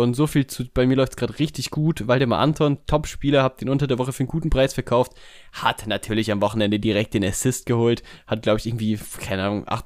Und so viel zu, bei mir läuft es gerade richtig gut. Waldemar Anton, Top-Spieler, habe den unter der Woche für einen guten Preis verkauft. Hat natürlich am Wochenende direkt den Assist geholt. Hat, glaube ich, irgendwie, keine Ahnung,